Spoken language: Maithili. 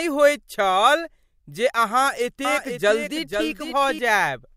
होइत छल जे अहाँ एतेक जल्दी ठीक भऽ जायब।